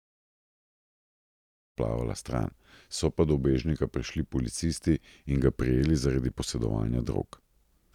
ostrih zob je na srečo odplavala stran, so pa do ubežnika prišli policisti in ga prijeli zaradi posedovanja drog.